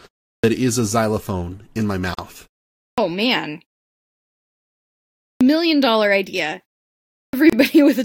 that is a xylophone in my mouth. Oh man. Million dollar idea. Everybody with a